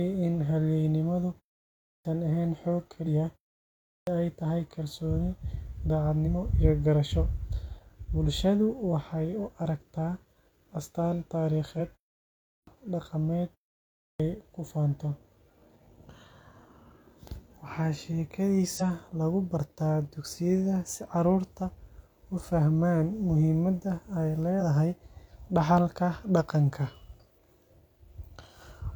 in halyeynimadu aysan ahayn xoog keliya, ay tahay kalsooni, daacadnimo iyo garasho. Bulshadu waxay u aragtaa astaan taariikheed dhaqameed ay ku faanto. Waxaa sheekadiisa lagu barta dugsiyada si carruurtu u fahmaan muhiimadda ay leedahay dhaxalka dhaqanka.